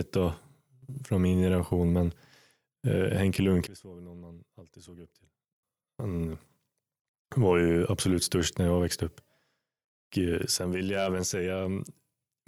då, från min generation, men eh, Henke Lundqvist var väl någon man alltid såg upp till. Han var ju absolut störst när jag växte upp. Och, eh, sen vill jag även säga mm,